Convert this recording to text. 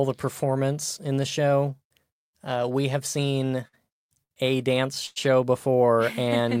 the performance in the show. Uh, we have seen a dance show before, and